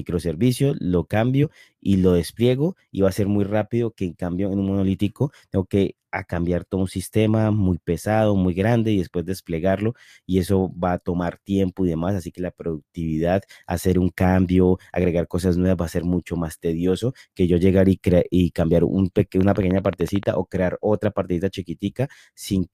microservicio, lo cambio y lo despliego y va a ser muy rápido que en cambio en un monolítico tengo que a cambiar todo un sistema muy pesado, muy grande y después desplegarlo y eso va a tomar tiempo y demás, así que la productividad, hacer un cambio, agregar cosas nuevas va a ser mucho más tedioso que yo llegar y, y cambiar una pequeña partecita o crear otra partecita chiquitica sin